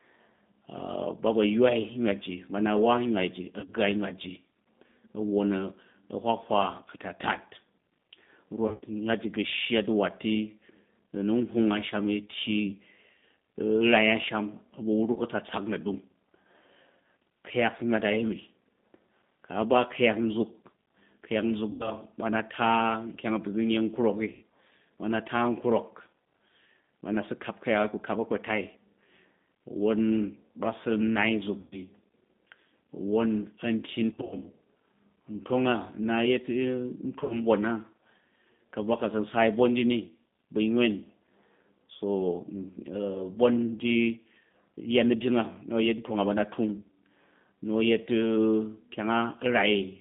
ba bro ywai gwat ji, ba na wa nywat ji a̱ gghai nywat ji a̱ wwon a̱hwa-hwa a̱ta-tat rot nywot ji u̱ ga shya du̱wat ti zi na̱ nhung a̱nsham ni u rai a̱usham u̱ gu wruk a̱tsatsak na̱dung ku̱yak nywat a yemi. Ku a ba ku̱yak nzuk, ku̱yak nzak ta na ta nkyong a zu nyei nkrok i, ba ta nkrok won a̱ si kap ku̱yak a kpa kap ba̱kpa̱tai won ba su u nai zuk ji won a̱n tyi ntong ntong a nna yet ntong nbvong na, ka̱buwa ka zu n saai bvonji ni, bu̱ nyon, so bvonji yaan na̱bying a nu a̱ yet ntonga ba na tung nu a̱ yet kyang a rai